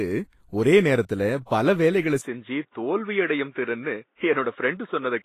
ஒரே நேரத்தில் பல வேலைகளை செஞ்சி தோல்வியடையும் திறன்னு என்னோட ஃப்ரெண்ட் சொன்னத